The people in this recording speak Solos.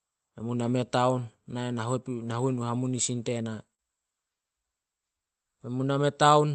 men mu nameh taon, na ain na hue- na huenu in hamunisin tena. Men mu name taon,